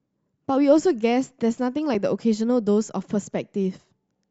but we also guess there's nothing like the occasional dose of perspective